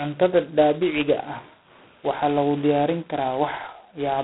Cuntada dabiiciga ah waxaa lagu diyaarin karaa waxyaabo